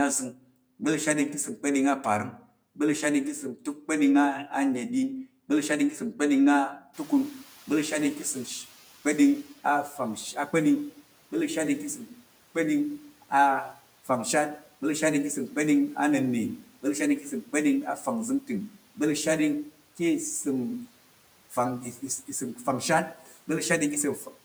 azəng. ìgba̱l pa̱ ìshatɗing ka̱ ìsəm kpa̱ɗing aparəm. ìgba̱l pa̱ ìshatɗing ka̱ ìsəm kpa̱ɗing ashatɗing. ìgba̱l pa̱ ìshatɗing ka̱ ìsəm kpa̱ɗing anəɗing. ìgba̱l pa̱ ìshatɗing ka̱ ìsəm kpa̱ɗing atukun. ìgba̱l pa̱ ìshatɗing ka̱ ìsəm kpa̱ɗing akpa̱ɗing. ìgba̱l pa̱ ìshatɗing ka̱ ìsəm kpa̱ɗing afangshat. ìgba̱l pa̱ ìshatɗing ka̱ ìsəm kpa̱ɗing anənna̱. ìgba̱l pa̱ ìshatɗing ka̱ ìsəm kpa̱ɗing afangzəngtəng. ìgba̱l pa̱ ìshatɗing ka̱ ìsəm fangshat